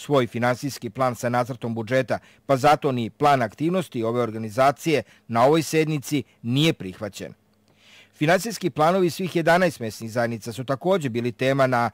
svoj finansijski plan sa nacrtom budžeta, pa zato ni plan aktivnosti ove organizacije na ovoj sednici nije prihvaćen. Finansijski planovi svih 11 mesnih zajednica su takođe bili tema na